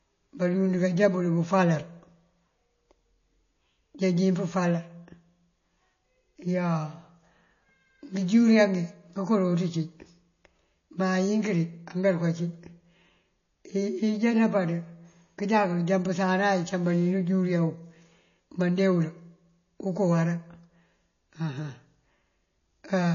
balund kajá kul bëfalar, jejin pëfalar yoo. Ngëjúriya ngí ngëko doon cí má yinkiri anga ruka cí. Ijá nampaţ këjá kul jampësana icambanina ujuriya wuŋ mandee wul uko wará aha.